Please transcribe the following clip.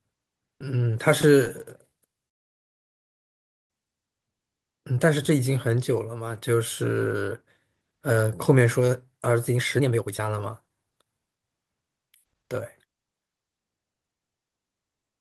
嗯，他是。嗯，但是这已经很久了嘛，就是，呃，后面说儿子已经十年没有回家了嘛，对，